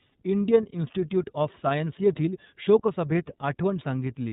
Indian institute of science येथील शोकसभेत आठवण सांगितली.